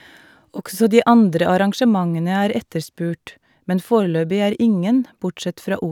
Også de andre arrangementene er etterspurt, men foreløpig er ingen bortsett fra